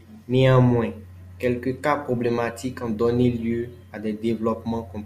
Néanmoins quelques cas problématiques ont donné lieu à des développements